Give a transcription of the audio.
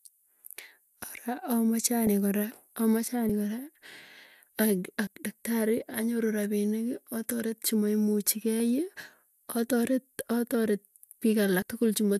ara amache ane kora aek daktari anyoru rapinik ataret chemaimuchigei. Ataret ataret piik alak tukul tukul